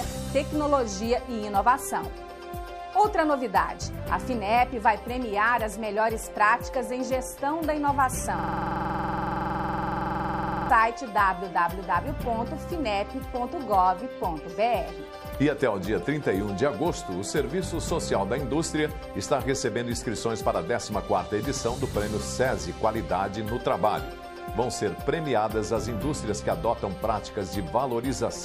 tecnologia e inovação. Outra novidade: a FINEP vai premiar as melhores práticas em gestão da inovação. site www.finep.gov.br. E até o dia 31 de agosto, o Serviço Social da Indústria está recebendo inscrições para a 14ª edição do Prêmio SESI Qualidade no Trabalho vão ser premiadas as indústrias que adotam práticas de valorização